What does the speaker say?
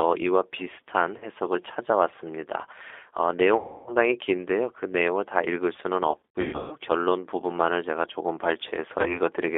이와 비슷한 해석을 찾아왔습니다. 어, 내용은 상당히 긴데요. 그 내용을 다 읽을 수는 없고요. 결론 부분만을 제가 조금 발췌해서